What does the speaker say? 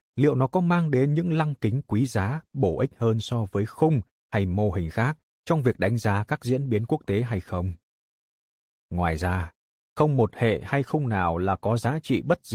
liệu nó có mang đến những lăng kính quý giá bổ ích hơn so với khung hay mô hình khác trong việc đánh giá các diễn biến quốc tế hay không? Ngoài ra, không một hệ hay khung nào là có giá trị bất